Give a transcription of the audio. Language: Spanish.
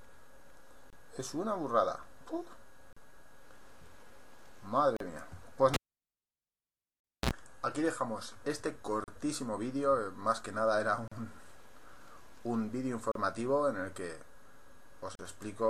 Es una burrada. Madre mía. Pues aquí dejamos este cortísimo vídeo, eh, más que nada era un, vídeo informativo en el que os explico,